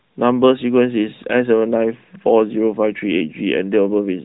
number sequence is S zero nine four zero five three eight G and date of birth is